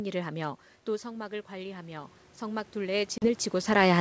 일을 하며 또 성막을 관리하며 성막 둘레에 진을 치고 살아야